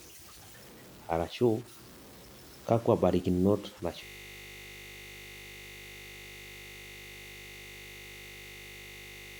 Arashu, kakwa barikinot arashu